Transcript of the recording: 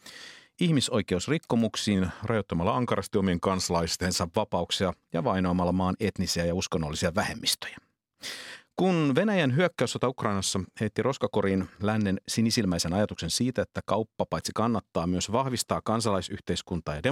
ihmisoikeusrikkomuksiin rajoittamalla ankarasti omien kansalaistensa vapauksia ja vainoamalla maan etnisiä ja uskonnollisia vähemmistöjä. Kun Venäjän hyökkäyssota Ukrainassa heitti roskakoriin lännen sinisilmäisen ajatuksen siitä, että kauppa paitsi kannattaa myös vahvistaa kansalaisyhteiskuntaa ja